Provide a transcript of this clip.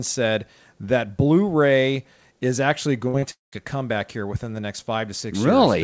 said that Blu-ray is actually going to a comeback here within the next five to six really? years. Really,